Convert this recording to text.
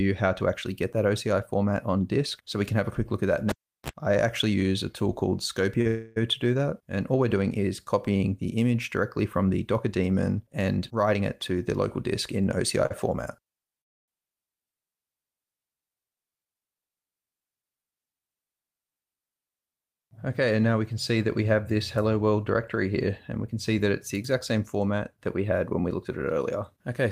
you how to actually get that OCI format on disk. So we can have a quick look at that I actually use a tool called Skopeo to do that. And all we're doing is copying the image directly from the Docker daemon and writing it to the local disk in OCI format. Okay, and now we can see that we have this hello world directory here, and we can see that it's the exact same format that we had when we looked at it earlier. Okay,